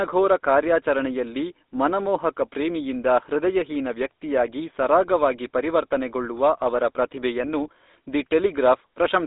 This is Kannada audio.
ಘನಘೋರ ಕಾರ್ಯಾಚರಣೆಯಲ್ಲಿ ಮನಮೋಹಕ ಪ್ರೇಮಿಯಿಂದ ಹೃದಯಹೀನ ವ್ಯಕ್ತಿಯಾಗಿ ಸರಾಗವಾಗಿ ಪರಿವರ್ತನೆಗೊಳ್ಳುವ ಅವರ ಪ್ರತಿಭೆಯನ್ನು ದಿ ಟೆಲಿಗ್ರಾಫ್